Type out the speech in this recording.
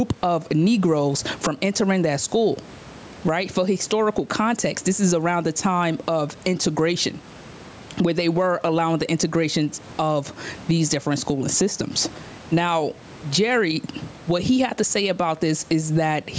of Negroes from entering that school, right? For historical context, this is around the time of integration, where they were allowing the integrations of these different schooling systems. Now, Jerry what he had to say about this is that